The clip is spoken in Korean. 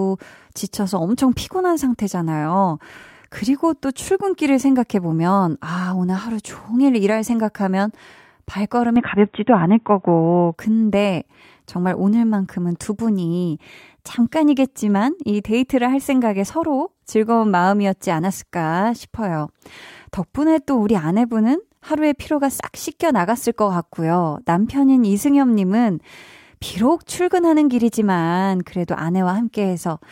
지쳐서 엄청 피곤한 상태잖아요. 그리고 또 출근길을 생각해 보면, 아, 오늘 하루 종일 일할 생각하면 발걸음이 가볍지도 않을 거고, 근데 정말 오늘만큼은 두 분이 잠깐이겠지만 이 데이트를 할 생각에 서로 즐거운 마음이었지 않았을까 싶어요. 덕분에 또 우리 아내분은 하루의 피로가 싹 씻겨 나갔을 것 같고요. 남편인 이승엽님은 비록 출근하는 길이지만 그래도 아내와 함께해서